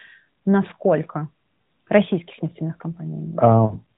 насколько российских нефтяных компаний?